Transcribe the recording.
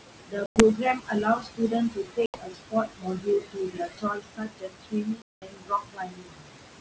the programme allows students to take a sports module to their choice such as swimming and rock climbing